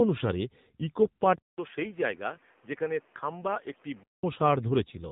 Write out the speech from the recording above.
অনুসারে, ‘ইকোপ পাট’ হল সেই জায়গা, যেখানে খাম্বা একটি বুনো ষাঁড় ধরেছিল।